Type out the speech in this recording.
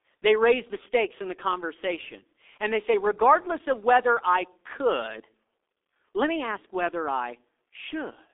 They raise the stakes in the conversation and they say, Regardless of whether I could, let me ask whether I should.